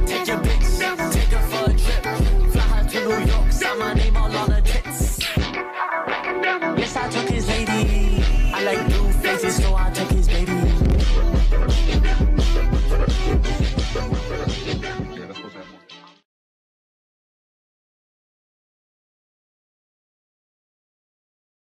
take your bitch, take her for a trip. Fly her to New York, sign my name all on her tits. Yes, I took his lady. I like new faces, so I